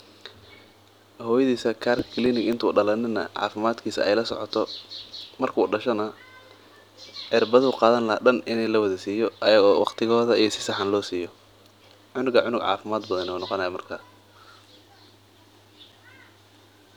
hooyadisa cafimaadkiisa aay lasocoto cunuga cunug cafimaad badan ayuu noqonaaya Marka.